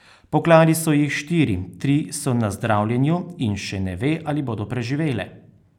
Poklali so jih štiri, tri so na zdravljenju in še ne ve, ali bodo preživele.